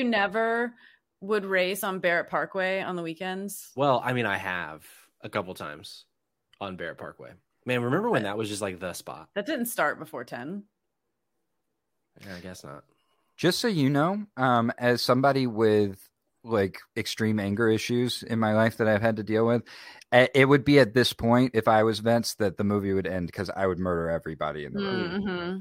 never would race on Barrett Parkway on the weekends? Well, I mean, I have a couple times on Barrett Parkway. Man, remember when that was just like the spot? That didn't start before ten. Yeah, I guess not. Just so you know, um, as somebody with like extreme anger issues in my life that I've had to deal with. It would be at this point if I was Vince that the movie would end because I would murder everybody in the room.